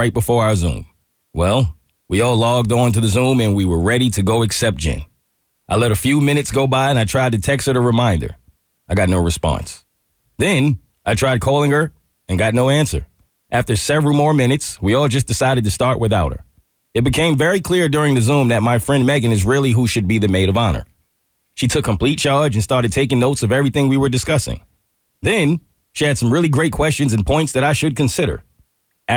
right before our Zoom. Well, we all logged on to the Zoom and we were ready to go except Jen. I let a few minutes go by and I tried to text her the reminder. I got no response. Then I tried calling her and got no answer. After several more minutes, we all just decided to start without her. It became very clear during the Zoom that my friend Megan is really who should be the maid of honor. She took complete charge and started taking notes of everything we were discussing. Then she had some really great questions and points that I should consider.